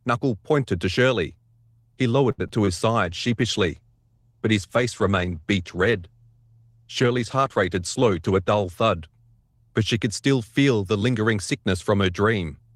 knuckle pointed to Shirley. He lowered it to his side sheepishly, but his face remained beet red. Shirley's heart rate had slowed to a dull thud but she could still feel the lingering sickness from her dream